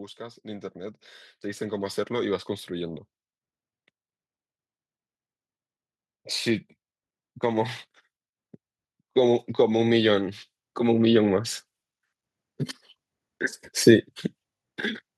buscas en internet, te dicen cómo hacerlo y vas construyendo. Sí, como, como, como un millón, como un millón más. Sí,